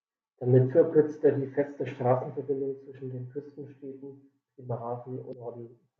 Damit verkürzt er die feste Straßenverbindung zwischen den Küstenstädten Bremerhaven Nordenham.